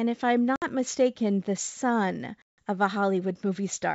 if I'm not mistaken, the son of a Hollywood movie star.